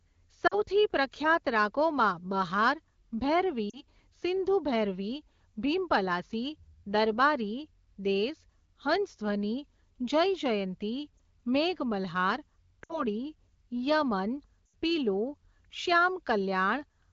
સૌથી પ્રખ્યાત રાગોમાં બહાર, ભૈરવી, સિંધુભૈરવી, ભીમપલાસી, દરબારી, દેસ, હંસધ્વની, જયજયંતી, મેઘમલ્હાર, ટોડી, યમન, પીલુ, શ્યામકલ્યાણ,